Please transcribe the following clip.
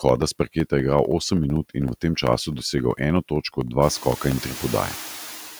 odhoda s parketa igral osem minut in v tem času dosegel eno točko, dva skoka in tri podaje.